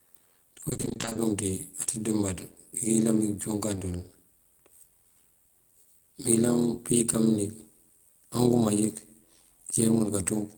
Ţëko ţí mënţákëm ací dëmbaţ yëlan bí këţúukan dul. Mëyëlan kayëkan mëlik awumayëk kanţú